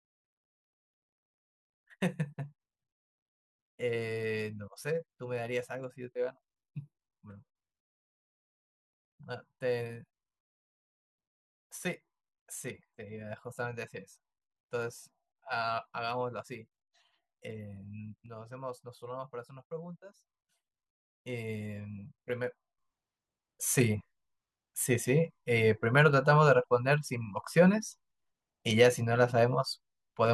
eh, no sé, ¿tú me darías algo si yo te gano? Bueno, ah, te- sí, sí, te iba justamente a decir eso. Entonces, ah, hagámoslo así. Eh, nos hacemos, nos turnamos para hacernos preguntas. Eh, primer- sí, sí, sí. Eh, primero tratamos de responder sin opciones y ya si no las sabemos, podemos